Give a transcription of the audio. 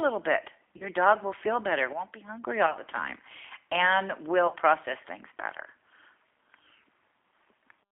little bit your dog will feel better, won't be hungry all the time, and will process things better.